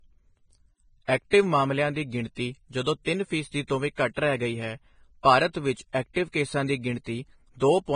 active ਮਾਮਲਿਆਂ ਦੀ ਗਿਣਤੀ ਜਦੋਂ ਤਿੰਨ ਫੀਸਦ ਤੋਂ ਵੀ ਘੱਟ ਰਹਿ ਗਈ ਹੈ, ਭਾਰਤ ਵਿੱਚ ਐਕਟਿਵ ਕੇਸਾਂ ਦੀ ਗਿਣਤੀ ਦੋ